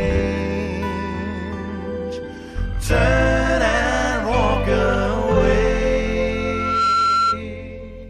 change turn and walk away